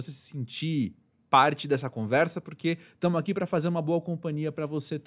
você se sentir parte dessa conversa, porque estamos aqui para fazer uma boa companhia para você